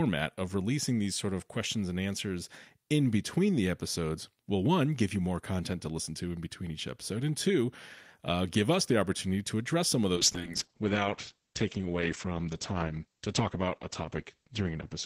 format of releasing these sort of questions and answers in between the episodes will one give you more content to listen to in between each episode and two uh, give us the opportunity to address some of those things without taking away from the time to talk about a topic during an episode.